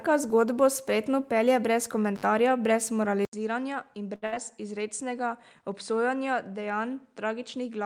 zgodbo spretno pelje brez komentarja, brez moraliziranja in brez izrecnega obsojanja dejanj tragičnih glavnih